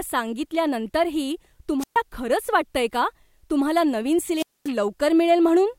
सांगितल्यानंतरही तुम्हाला खरंच वाटतंय का तुम्हाला नवीन सिलिंडर लवकर मिळेल म्हणून?